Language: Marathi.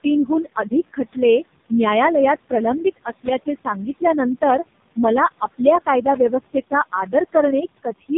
कोटींहून अधिक खटले न्यायालयात प्रलंबित असल्याचे सांगितल्यानंतर मला आपल्या कायदा व्यवस्थेचा आदर करणे कठीण